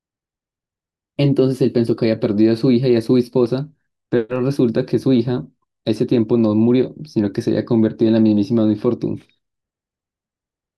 Entonces él pensó que había perdido a su hija y a su esposa, pero resulta que su hija a ese tiempo no murió, sino que se había convertido en la mismísima Miss Fortune.